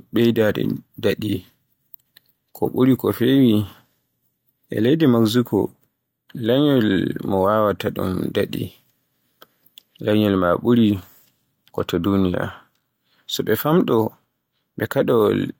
ɓeydude daɗi, ko ɓuri ko feewi. E leydi Leñol mo waawataa ɗum daɗi e Mexico. Leñol maa ɓuri ko to duniya, so ɓe famɗo be kaɗowol,